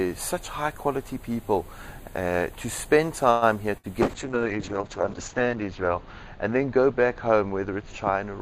such high quality people uh, to spend time here, to get to know Israel, to understand Israel, and then go back home, whether it's China